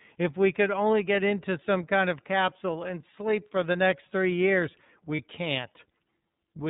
if we could only get into some kind of capsule and sleep for the next three years, we can't. We